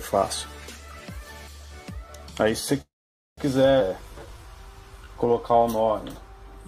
fácil. Aí se você quiser colocar o nó